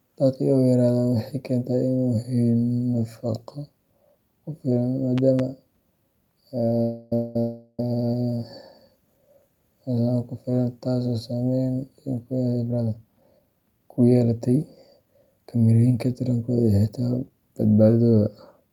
Daaqii oo yaraada waxay keentaa in iduhu helin nafaqo ku filan, taasoo saameyn ku yeelata korriinkooda, tarankooda, iyo xitaa badbaadadooda.